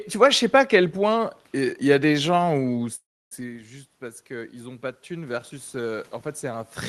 tu vois, je sais pas à quel point euh, il y a des gens où c'est juste parce qu'ils ont pas de thunes versus. Euh, en fait, c'est un, c'est